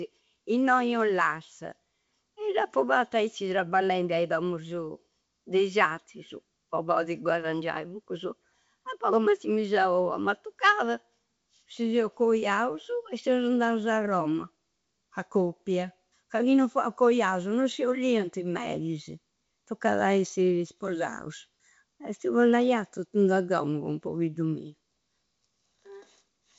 innoi i Ollasta. E d'appu fatta aicci traballende a i dommusu de is attrussu, po podi guadingi cun cussu. E poi commenti mi seu ammattuccada si seu coiausu e seusu andausu a Roma, a coppia. Ca chi no fuau coiausu no si ollianta i merisi, toccada a essi sposausu. Esti po liai i attu in dua dommu cun pobiddu miu. Ah!